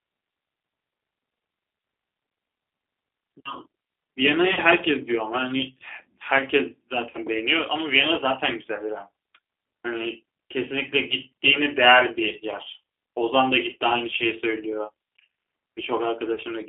Viyana'ya herkes diyor ama hani herkes zaten beğeniyor ama Viyana zaten güzel İrem. Hani kesinlikle gittiğini değer bir yer. Ozan da gitti aynı şeyi söylüyor. Birçok arkadaşım da